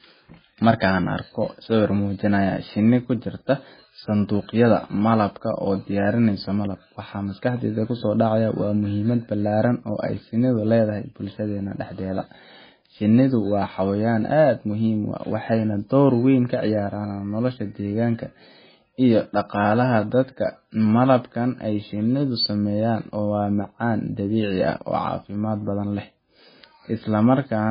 Marka an arko sawir mujinaya shini kujirta sanduqyada malabka oo diyarineyso malab waxa maskaxdeyda kusodaca wa muxiimad balaran oo shinida ledahay bulshadena daxdeda, shinidu wa hawayan aad muxiim u ah , waxayna door weyn kaqadataa gaar ahan nolosha deganka iyo daqalaha dadka, malabkan ay shinidu sameysan wa macan dabici ah oo cafimad badan leh, islamarkana